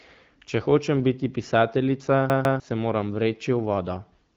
Če hočem biti pisateljica, se moram vreči v vodo.